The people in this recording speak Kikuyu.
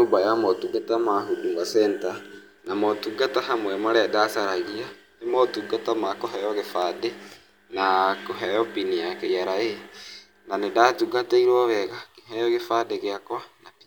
nyũmba ya motungata ma Huduma Center , na maoũtungata hamwe marĩa ndacaragia, nĩ motungata ma kũheo gĩbandĩ, na kũheo pin ya KRA, na nĩ ndatungatĩirwo wega, ngĩheo gĩbandĩ gĩakwa na